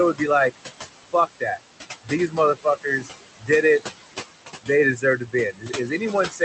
would be like, fuck that. These motherfuckers did it. They deserve to be in. Is, is anyone saying